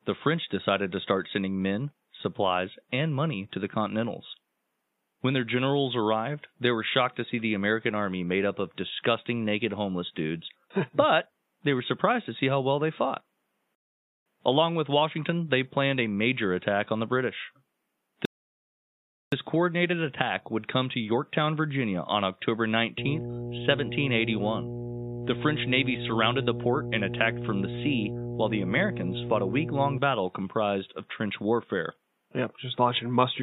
the French decided to start sending men, supplies, and money to the Continentals. When their generals arrived, they were shocked to see the American army made up of disgusting naked homeless dudes, but they were surprised to see how well they fought. Along with Washington, they planned a major attack on the British. This coordinated attack would come to Yorktown, Virginia on October 19, 1781. The French Navy surrounded the port and attacked from the sea, while the Americans fought a week long battle comprised of trench warfare. Yep, just launching mustard